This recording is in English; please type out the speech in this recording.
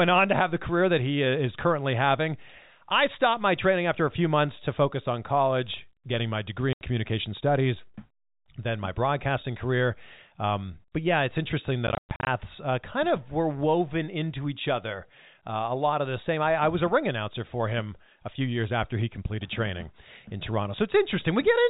on to have the career that he uh, is currently having. I stopped my training after a few months to focus on college, getting my degree communication studies than my broadcasting career. Um, but yeah, it's interesting that our paths uh, kind of were woven into each other. Uh, a lot of the same. I, I, was a ring announcer for him a few years after he completed training in Toronto. So it's interesting. We get